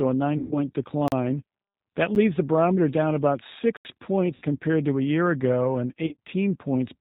a nine point decline. That leaves the barometer down about six points compared to a year ago and 18 points